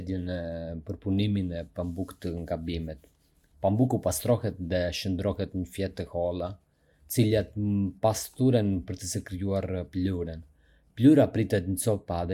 mbledhjen e përpunimin e pambukut nga bimët. Pambuku pastrohet dhe shndërrohet në fije të holla, të cilat më pas thuren për të krijuar pëlhurën. Pëlhura pritet në copa